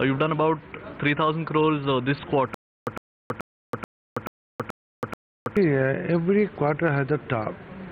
uh, you've done about 3,000 crores uh, this quarter. See, uh, every quarter has a